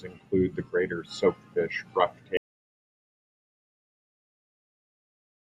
include the greater soapfish, roughtail